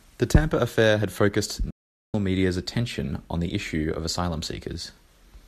The Tampa affair had focused media's attention on the issue of asylum seekers.